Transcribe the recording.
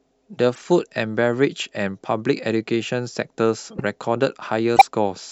the food and beverage and public education sectors recorded higher scores